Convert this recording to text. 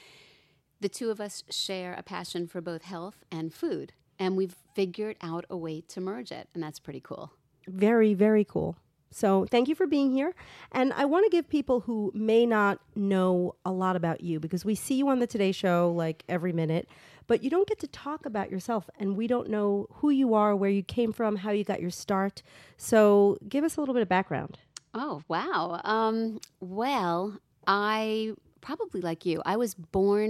the two of us share a passion for both health and food. And we've figured out a way to merge it. And that's pretty cool very, very cool. So thank you for being here. And I want to give people who may not know a lot about you because we see you on the Today Show like every minute, but you don't get to talk about yourself and we don't know who you are, where you came from, how you got your start. So give us a little bit of background. Oh, wow. Um, well, I probably like you, I was born